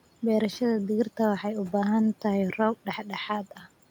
Beerashada digirta waxay u baahan tahay roob dhexdhexaad ah.